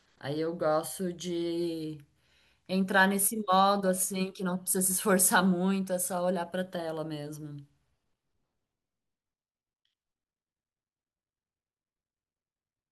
aí eu gosto de entrar nesse modo assim, que não precisa se esforçar muito, é só olhar pra tela mesmo.